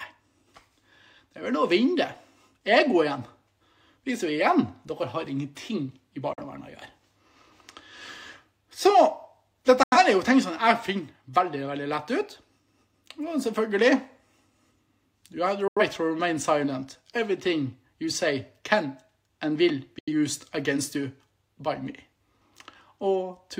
Det er vel noe å vinne, det. Ego igjen. Viser vi igjen dere har ingenting i barnevernet å gjøre. Så dette her er jo ting som jeg finner veldig, veldig lett ut. Og selvfølgelig You have the right to remain silent. Everything you say can and will be used against you by me. Og